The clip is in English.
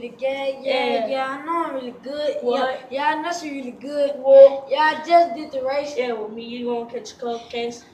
good. Yeah. yeah. Jeg er not really good. What? Yeah. I'm not really good. What? Jeg yeah, just did the race. Yeah, with me you gonna catch cold case.